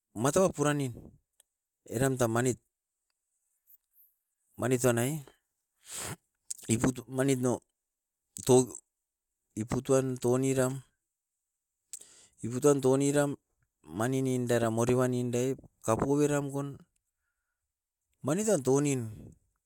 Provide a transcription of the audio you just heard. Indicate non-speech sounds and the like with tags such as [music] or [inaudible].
mataua puran nin eram ta manit. Manit tuan nai [noise] iputu manit nou [hesitation] iputuan touniram mani nindera moriwan inde kapuveram kon. manit tan tounin,